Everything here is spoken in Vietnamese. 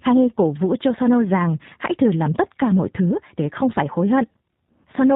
Kage cổ vũ cho Sano rằng hãy thử làm tất cả mọi thứ để không phải hối hận. Sano